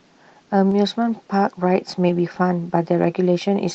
amusement park rides may be fun but their regulation is